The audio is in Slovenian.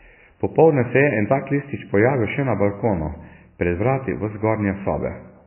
Popoldne se je en tak listič pojavil še na balkonu, pred vrati v zgornje sobe.